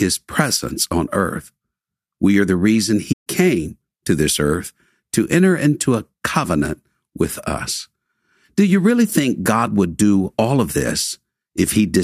his presence on earth. We are the reason he came to this earth to enter into a covenant with us. Do you really think God would do all of this if he